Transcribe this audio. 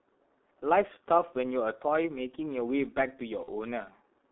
life's tough when you're a toy making your way back to your owner